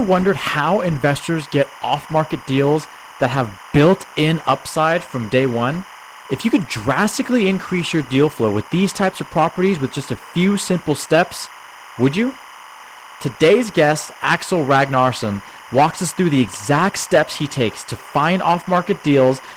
wondered how investors get off market deals that have built in upside from day one? If you could drastically increase your deal flow with these types of properties with just a few simple steps, would you? Today's guest, Axel Ragnarsson, walks us through the exact steps he takes to find off market deals